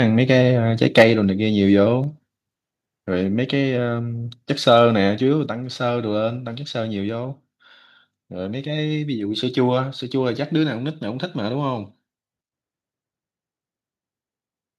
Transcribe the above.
ăn mấy cái ờ, trái cây đồ này kia nhiều vô rồi mấy cái ờ, chất xơ nè chứ tăng xơ đồ lên tăng chất xơ nhiều vô rồi mấy cái ví dụ sữa chua sữa chua là chắc đứa nào cũng nít nào cũng thích mà đúng không